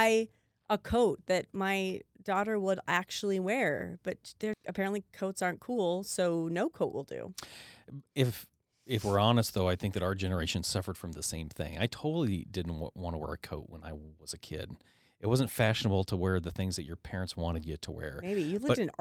buy a coat that my daughter would actually wear, but there's apparently coats aren't cool, so no coat will do. If if we're honest though, I think that our generation suffered from the same thing. I totally didn't w- want to wear a coat when I was a kid it wasn't fashionable to wear the things that your parents wanted you to wear. Maybe you lived but, in